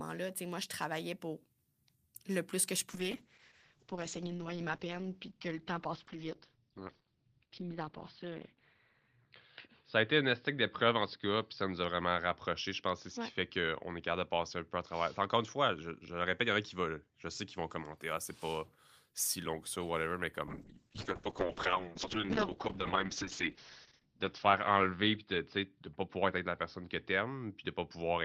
moment-là. Moi, je travaillais pour le plus que je pouvais pour essayer de noyer ma peine, puis que le temps passe plus vite. Ouais. Puis, mis à part ça. Ça a été une esthétique d'épreuve, en tout cas, puis ça nous a vraiment rapprochés. Je pense que c'est ce qui fait qu'on est capable de passer un peu à travers. Encore une fois, je, le répète, il y en a qui veulent. Je sais qu'ils vont commenter. Ah, c'est pas si long que ça, whatever, mais comme, ils peuvent pas comprendre. Surtout une nouveau couple de même, c'est de te faire enlever puis de ne pas pouvoir être la personne que t'aimes puis de pas pouvoir